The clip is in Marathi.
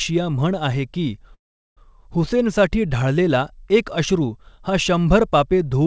शिया म्हण आहे की, 'हुसेनसाठी ढाळलेला एक अश्रू हा शंभर पापे धुऊन